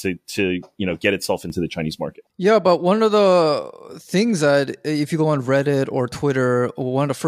to to you know get itself into the Chinese market. Yeah, but one of the things that if you go on Reddit or Twitter, one of the